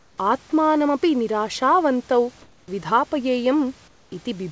आत्मानमपि निराशावन्तौ विधापयेयम् इति